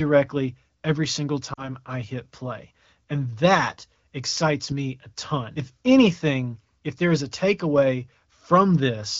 directly every single time I hit play. And that excites me a ton. If anything, if there is a takeaway from this